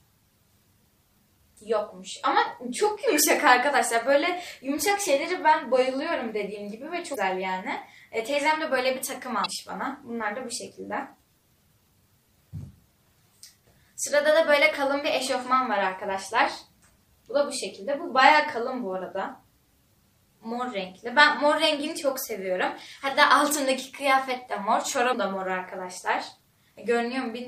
yokmuş. Ama çok yumuşak arkadaşlar. Böyle yumuşak şeyleri ben bayılıyorum dediğim gibi ve çok güzel yani. E, teyzem de böyle bir takım almış bana. Bunlar da bu şekilde. Sırada da böyle kalın bir eşofman var arkadaşlar. Bu da bu şekilde. Bu baya kalın bu arada. Mor renkli. Ben mor rengini çok seviyorum. Hatta altındaki kıyafet de mor. Çorabım da mor arkadaşlar. Görünüyor mu